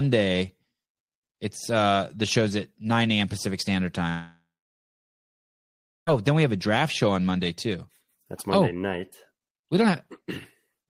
Monday, it's uh the show's at 9 a.m. Pacific Standard Time. Oh, then we have a draft show on Monday too. That's Monday oh, night. We don't have.